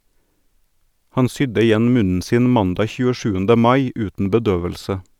- Han sydde igjen munnen sin mandag 27. mai uten bedøvelse.